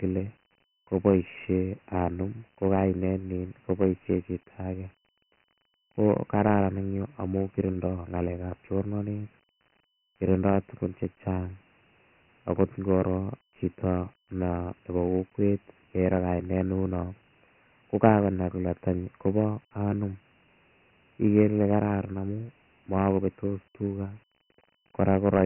nekile koboishe anom ko kainet nin koboishe chito age ko kararan eng' yu amu kirindoi ng'alekab chornonet kirindoi tugun chechang' akot ngoro chito nebo kokwet nairo kainet ne uu no kukanai kole tanyi kobo anom igere ile kararan amu makobetos tuga kora ko